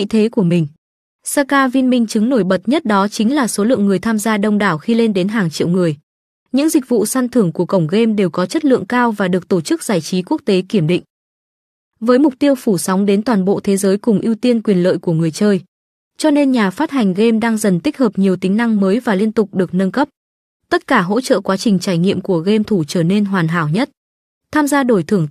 thế của mình. Saka Vin minh chứng nổi bật nhất đó chính là số lượng người tham gia đông đảo khi lên đến hàng triệu người. Những dịch vụ săn thưởng của cổng game đều có chất lượng cao và được tổ chức giải trí quốc tế kiểm định. Với mục tiêu phủ sóng đến toàn bộ thế giới cùng ưu tiên quyền lợi của người chơi, cho nên nhà phát hành game đang dần tích hợp nhiều tính năng mới và liên tục được nâng cấp. Tất cả hỗ trợ quá trình trải nghiệm của game thủ trở nên hoàn hảo nhất. Tham gia đổi thưởng